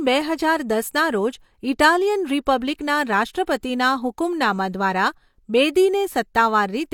બે હજાર દસના રોજ ઇટાલિયન રિપબ્લિકના રાષ્ટ્રપતિના હુકમનામા દ્વારા, બેદીને સત્તાવાર રીતે